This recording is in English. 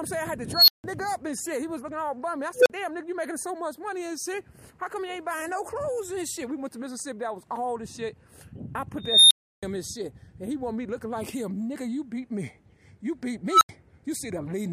I'm saying? I had to nigga up and shit. He was looking all bummy. I damn, nigga, you making so much money and shit. How come you ain't buying no clothes and shit? We went to Mississippi. That was all the shit. I put him and shit. And he want me looking like him. Nigga, you beat me. You beat me. You see them lead,